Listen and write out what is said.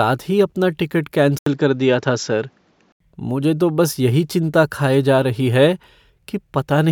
रात ही अपना टिकट कैंसिल कर दिया था सर। मुझे तो बस यही चिंता खाए जा रही है कि पता